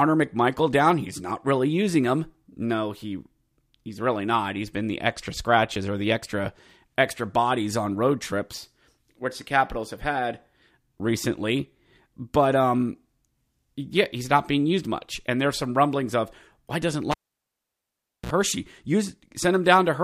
McMichael down? He's not really using him. No, he he's really not. He's been the extra scratches or the extra extra bodies on road trips, which the Capitals have had recently. But um, yeah, he's not being used much. And there's some rumblings of, why doesn't Hershey? Use send him down to